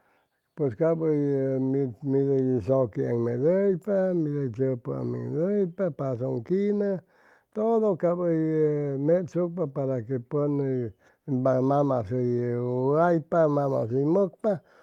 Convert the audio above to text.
pues cap hʉy mit mit hʉy zoque aŋmedʉypa mit todo cap hʉy mechsucpa para que pʉn hʉy mamas waypa mamas hʉy mʉcpa